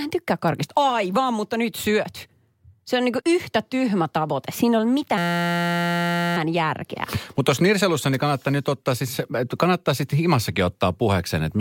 en tykkää karkista. Aivan, mutta nyt syöt. Se on niin yhtä tyhmä tavoite. Siinä ei ole mitään järkeä. Mutta tuossa nirselussa niin kannattaa nyt ottaa, siis, kannattaa sitten himassakin ottaa puheeksen, että